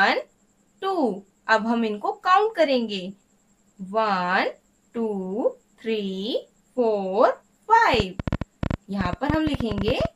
to अब हम इनको काउंट करेंगे one two three four five यहाँ पर हम लिखेंगे